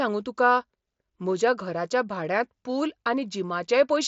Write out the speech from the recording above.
सांगू तुका. म्हज्या घराच्या भाड्यांत पूल आनी जिमाचेय पयशे